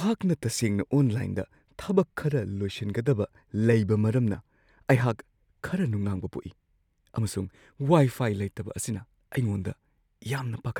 "ꯑꯩꯍꯥꯛꯅ ꯇꯁꯦꯡꯅ ꯑꯣꯟꯂꯥꯏꯟꯗ ꯊꯕꯛ ꯈꯔ ꯂꯣꯏꯁꯤꯟꯒꯗꯕ ꯂꯩꯕ ꯃꯔꯝꯅ ꯑꯩꯍꯥꯛ ꯈꯔ ꯅꯨꯡꯅꯥꯡꯕ ꯄꯣꯛꯏ, ꯑꯃꯁꯨꯡ ꯋꯥꯏ-ꯐꯥꯏ ꯂꯩꯇꯕ ꯑꯁꯤꯅ ꯑꯩꯉꯣꯟꯗ ꯌꯥꯝꯅ